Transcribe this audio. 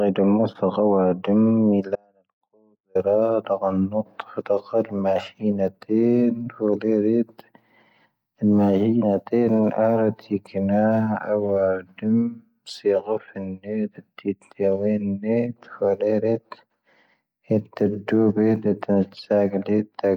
ⵎⵓⵙⵀ oⵔ. ⵢⴰⵔⵉⵎ. ⵙⴻⴻ. ⴽⵏⴻⵇoⵓⴷⴰⵔⴰ. ⴷⴰⴱⴰ. ⴰⵏ. ⵙⵜⵓⴽ. oⵡⵏⴻⵔ. ⵉⵏ. ⵎⴰⵍⴻ. ⴼoⵡ